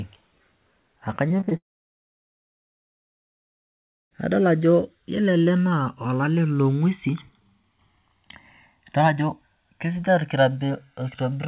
elee na olale longwesi na kajo kesidai